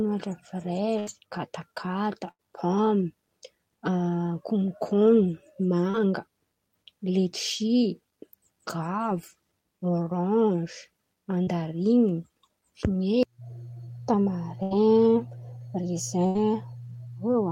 ôhatra, fraizy, katakataka, pômy, konokonona, manga, letisy, gavo, ôranzy, mandariny, fine, tamarin, rezin, irô